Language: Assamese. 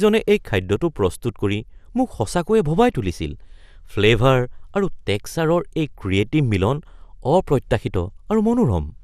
এই খাদ্যটো প্ৰস্তুত কৰি মোক সঁচাকৈয়ে ভবাই তুলিছিল; ফ্লেভাৰ আৰু টেক্সাৰৰ এই ক্ৰিয়েটিভ মিলন অপ্ৰত্যাশিত আৰু মনোৰম।